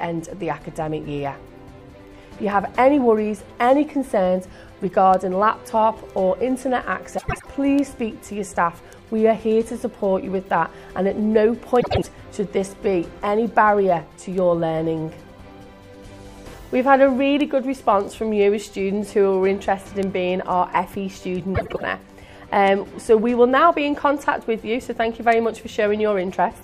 end of the academic year. If you have any worries, any concerns regarding laptop or internet access, please speak to your staff. We are here to support you with that and at no point should this be any barrier to your learning. We've had a really good response from you as students who are interested in being our FE student governor. Um, so we will now be in contact with you, so thank you very much for showing your interest